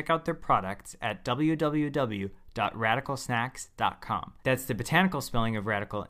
check out their products at www.radiclesnacks.com. That's the botanical spelling of radical